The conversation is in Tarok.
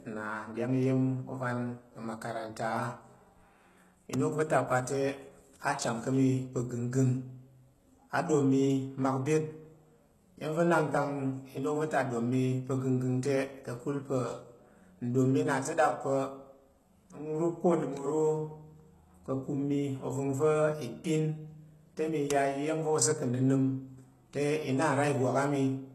nna nɗyang iya̱n ovan ka̱ makarantaa̱’. Inok va̱ ta pa̱ te a’ chang ka̱ mipa̱ ganggang. A ɗom mi mak byet. Iya̱n va̱ nang kang mok va̱ ta ɗom mi pa ganggang ve ka̱kal pa̱ nɗom na ta ɗok pa̱ n’ rup ka̱ onam oro ka̱ kum ova̱ngva̱ ipinte mi ya iyan va̱ oza ka̱ nanam te i na nra- ijwakami,